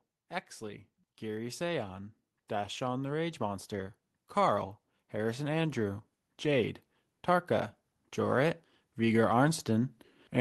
Exley, Gary Sayon, Dashon the Rage Monster, Carl, Harrison Andrew, Jade, Tarka, Jorit, Vigor, Arnston, Anna